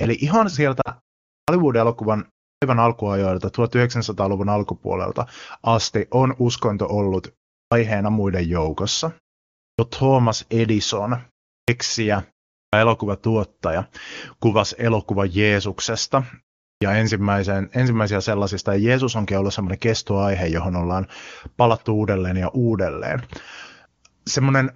Eli ihan sieltä Hollywood-elokuvan aivan alkuajoilta, 1900-luvun alkupuolelta asti on uskonto ollut aiheena muiden joukossa. Jo Thomas Edison, keksijä ja elokuvatuottaja, kuvasi elokuva Jeesuksesta ja ensimmäisen, ensimmäisiä sellaisista, ja Jeesus onkin ollut semmoinen kestoaihe, johon ollaan palattu uudelleen ja uudelleen semmoinen